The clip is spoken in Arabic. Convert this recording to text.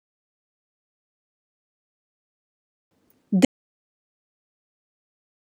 دقي